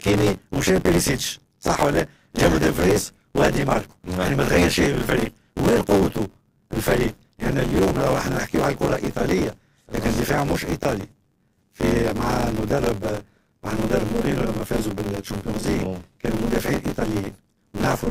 حكيمي ومشى بيريسيتش صح ولا جابوا نعم. دينفريس وادي ماركو نعم. يعني ما تغير شيء في الفريق وين قوته الفريق لان يعني اليوم راهو احنا نحكيو على الكره الايطاليه لكن دفاع مش ايطالي في مع المدرب مع المدرب مورينو لما فازوا بالتشامبيونز ليج كانوا مدافعين ايطاليين ونعرفوا